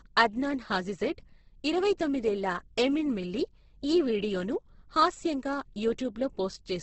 Adnan Hajizade, ఇరవైతొమ్మిది ఏళ్ల Emin Milli, ఈ వీడియోను హాస్యంగా యూట్యూబ్లో పోస్ట్